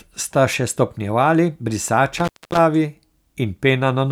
sta še stopnjevali brisača glavi in pena na